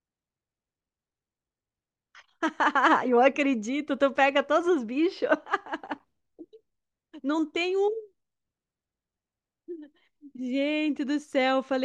Eu acredito, tu pega todos os bichos. Não tem um. Gente do céu, eu falei